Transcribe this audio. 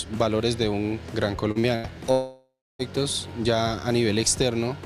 valores de un gran colombiano. proyectos ya a nivel externo